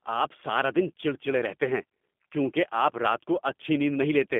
آپ سارا دن چڑچڑے رہتے ہیں کیونکہ آپ رات کو اچھی نیند نہیں لیتے۔